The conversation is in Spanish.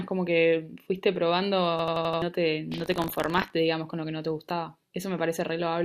es como que fuiste probando no te, no te conformaste, digamos, con lo que no te gustaba. Eso me parece re loable.